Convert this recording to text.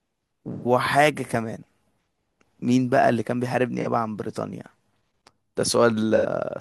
وحاجة كمان مين بقى اللي كان بيحارب نيابة عن بريطانيا ده سؤال آه،